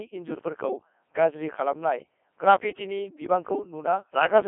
इन्जुरफोरखौ गाज्रि खालामनाय ग्राफिटिनि बिबांखौ नुना रागा